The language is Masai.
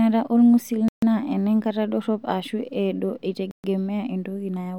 olng'usil naa enenkata dorrop aashu eedo aitegemea entoki nayawua.